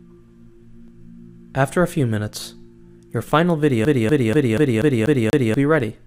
After a few minutes, your final video be ready.